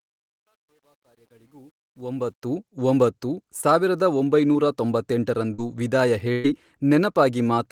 ತಮ್ಮಎಲ್ಲ ಸೇವಾ ಕಾರ್ಯಗಳಿಗೂ, ಒಂಬತ್ತು, ಒಂಬತ್ತು, ಸಾವಿರದ ಒಂಬೈನೂರ ತೊಂಬತ್ತೆಂಟರಂದು ವಿದಾಯ ಹೇಳಿ ನೆನಪಾಗಿ ಮಾತ್ರ